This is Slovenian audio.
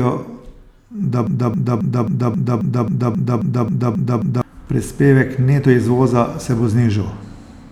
da prispevek neto izvoza se bo znižal.